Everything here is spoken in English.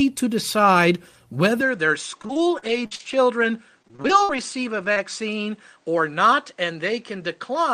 to decide whether their school age children will receive a vaccine or not, and they can decline